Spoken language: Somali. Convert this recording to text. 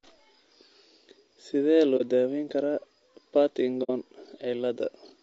Sidee loo daweyn karaa Partington ciilada?